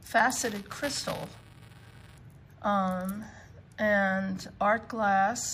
faceted crystal um, and art glass.